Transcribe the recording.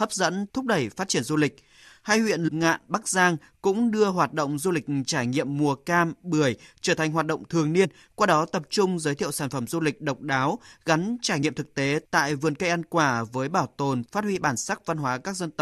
hấp dẫn, thúc đẩy phát triển du lịch. Hai huyện Lục Ngạn, Bắc Giang cũng đưa hoạt động du lịch trải nghiệm mùa cam, bưởi trở thành hoạt động thường niên, qua đó tập trung giới thiệu sản phẩm du lịch độc đáo, gắn trải nghiệm thực tế tại vườn cây ăn quả với bảo tồn, phát huy bản sắc văn hóa các dân tộc,